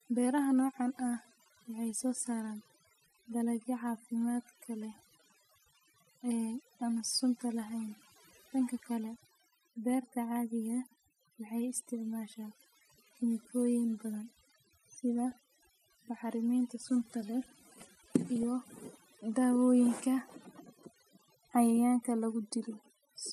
Beeraha noocan ah waxay soo saaraan dalagyada caafimaadka leh ee aan sunta lahayn. Dhanka kale, berta cadhiga waxay isticmaashaa kiimikooyin badan sida bacriminta sunta leh iyo dawooyinka cayayaanka lagu dilo si